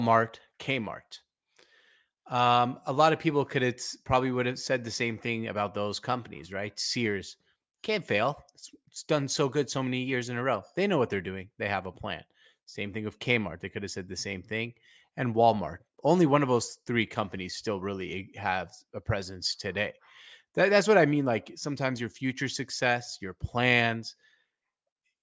Walmart, Kmart. Um, a lot of people could have probably would have said the same thing about those companies, right? Sears can't fail. It's, it's, done so good so many years in a row. They know what they're doing. They have a plan. Same thing with Kmart. They could have said the same thing. And Walmart. Only one of those three companies still really have a presence today. That, that's what I mean. Like sometimes your future success, your plans,